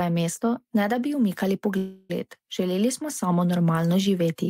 mesto, ne da bi umikali pogled, želeli smo samo normalno živeti.